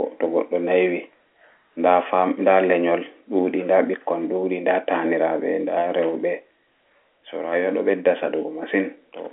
to goɗɗo naiwi nɗa fam nɗa le'nyol ɗuuɗi nɗa ɓikko ɗuuɗi nɗa taaniraaɓe nɗa reuɓe so rayuwa ɗo ɓeɗɗa saɗugo masin to